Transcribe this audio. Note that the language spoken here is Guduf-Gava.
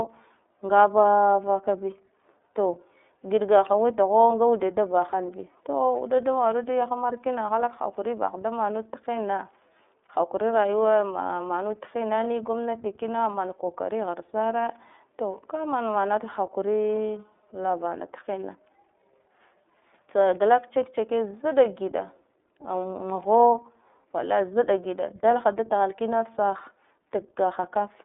ngaba vak vaka bi to giɗgaha with nguɗe da bahhan bi, to uɗa dama nud yah mar kina halak haquri bah de manud thinna haquni rayu wa manu thinna ni gomnati kina man kokari harsane to ka mana mana ud haquri na mana thiuna tsa glak check-check zɓɓa giɗa an mho wallahi zdda gida dalaho kino saha tagiha kaff.